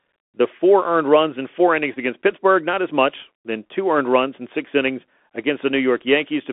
The four earned runs in four innings against Pittsburgh, not as much. Then two earned runs in six innings against the New York Yankees to